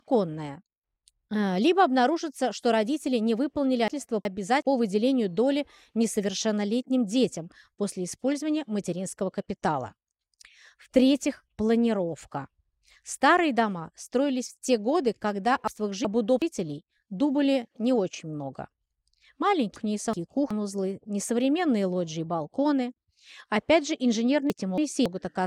законное. А, либо обнаружится, что родители не выполнили обязательства по выделению доли несовершеннолетним детям после использования материнского капитала. В-третьих, планировка. Старые дома строились в те годы, когда об удобствах жителей думали не очень много. Маленькие кухни и санузлы, несовременные лоджии и балконы. Опять же, инженерные сети могут